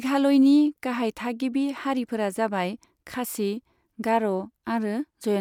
मेघालयनि गाहाय थागिबि हारिफोरा जाबाय खासी, गार' आरो